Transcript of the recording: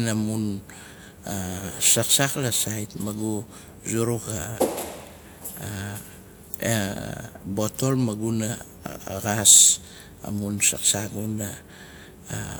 amun saksak la sait, magu zuruk a a botol maguna xaas amun saksak guna